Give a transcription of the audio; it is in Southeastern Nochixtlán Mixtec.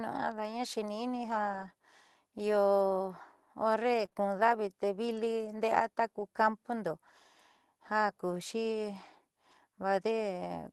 ada'aña xeeni'ini ja io horre kun davi te vili nde'ea ta ku campondo ja ku'uxi vaadeé